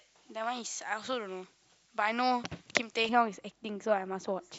that one is I also don't know but I know Kim-Tae-Hyung is acting so I must watch